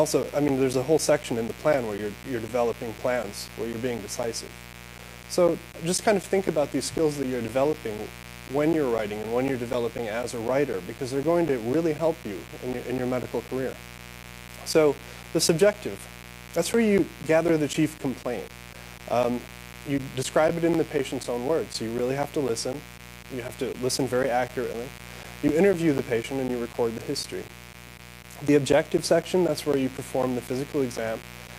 also, I mean, there's a whole section in the plan where you're, you're developing plans, where you're being decisive. So just kind of think about these skills that you're developing when you're writing and when you're developing as a writer, because they're going to really help you in your, in your medical career. So the subjective, that's where you gather the chief complaint. Um, you describe it in the patient's own words, so you really have to listen. You have to listen very accurately. You interview the patient and you record the history. The objective section, that's where you perform the physical exam